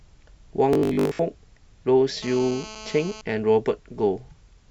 Wong Yoon Wah Low Swee Chen and Robert Goh